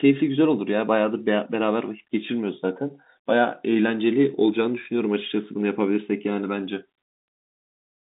keyifli güzel olur ya. Bayağıdır be- beraber vakit geçirmiyoruz zaten. Bayağı eğlenceli olacağını düşünüyorum açıkçası bunu yapabilirsek yani bence.